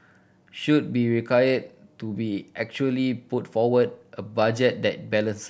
should be require to be actually put forward a budget that balances